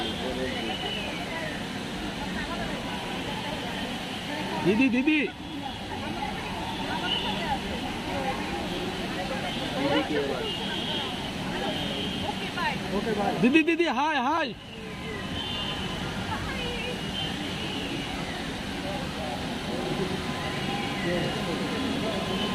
দিদি দিদি high high